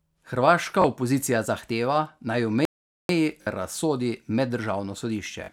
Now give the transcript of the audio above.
Hrvaška opozicija zahteva, naj o meji razsodi Meddržavno sodišče.